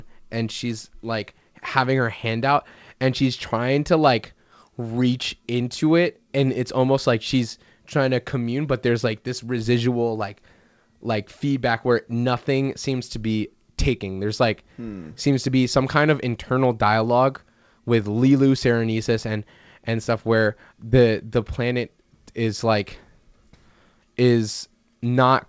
and she's like having her hand out, and she's trying to like reach into it, and it's almost like she's trying to commune, but there's like this residual like like feedback where nothing seems to be taking. There's like hmm. seems to be some kind of internal dialogue with Lee-Luu Serenesis and and stuff where the the planet is like is not